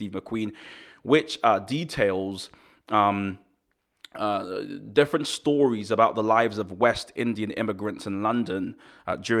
McQueen, which uh, details um, uh, different stories about the lives of West Indian immigrants in London uh, during